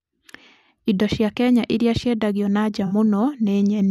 Indo cia Kenya iria ciendagio na nja muno na nyeni